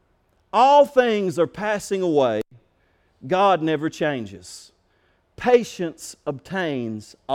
All things are passing away, God never changes. Patience obtains